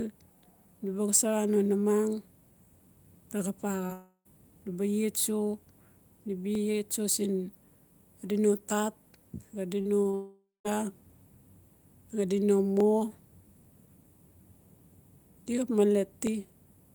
diba xosara no namang taxap axau diva iee tso diba iee tso siin xadina tat xadino xadino mo. Di xap malen ti